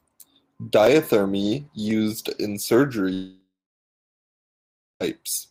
Diathermy used in surgery types.